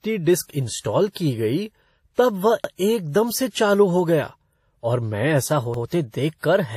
disc install की गई तब वह एकदम से चालू हो गया और मैं ऐसा होते देख कर